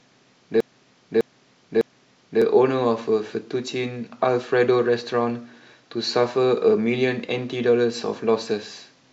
the owner of a Fettuccine Alfredo restaurant to suffer a million N T dollars of losses